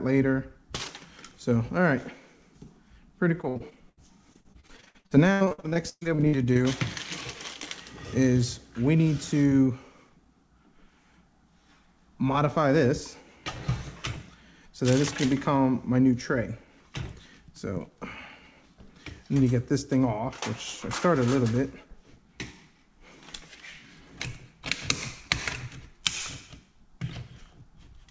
later. So, all right, pretty cool. So now the next thing that we need to do is we need to modify this so that this can become my new tray. So I need to get this thing off, which I started a little bit.